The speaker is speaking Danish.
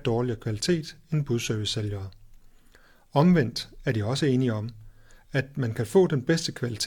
dårligere kvalitet end budservice-sælgere. Omvendt er de også enige om, at man kan få den bedste kvalitet